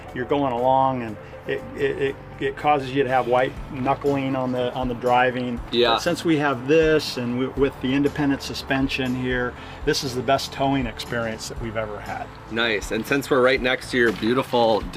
you're going along and it, it, it it causes you to have white knuckling on the on the driving. Yeah. But since we have this and we, with the independent suspension here, this is the best towing experience that we've ever had. Nice. And since we're right next to your beautiful